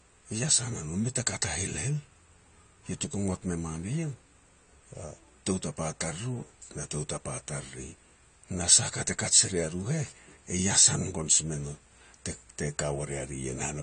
iasan a no mei ta ka ta helhel. Eiau tuku ngot me man iau, tou tapa tariru, na tou tapa tariri, na sah a ka te kaj ria ru heh, e iasan gon si me no te-te ka ua ria ri ien han a